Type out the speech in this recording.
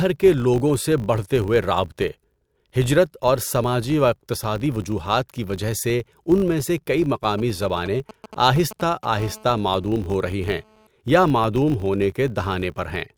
کے لوگوں سے بڑھتے ہوئے رابطے، ہجرت اور سماجی و اقتصادی وجوہات کی وجہ سے ان میں سے کئی مقامی زبانیں آہستہ آہستہ معدوم ہو رہی ہیں یا معدوم ہونے کے دہانے پر ہیں۔